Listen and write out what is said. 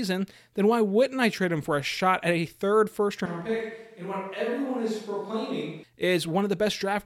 season. Then why wouldn't I trade him for a shot at a third first round pick And what everyone is proclaiming is one of the best draft